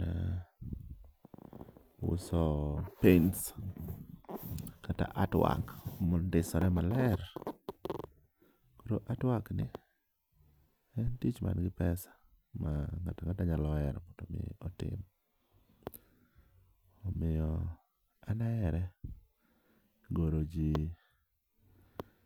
uso paints kata art work mondisore maler. Koro art work ni en tich man gi pesa kendo ng'ato ang'ata nyalo hero mondo mi otim. Omiyo an ahere ,goro ji,